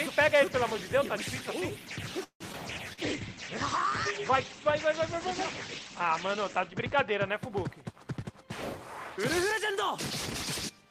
pega ele, pelo amor de Deus, tá difícil assim. Vai, vai, vai, vai, vai, vai. Ah, mano, tá de brincadeira, né, Fubuki?